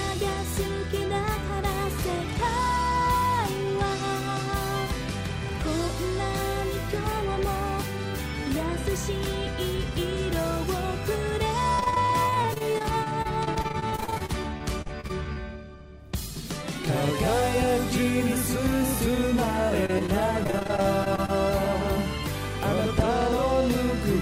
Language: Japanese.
に進まれながらあなたのぬく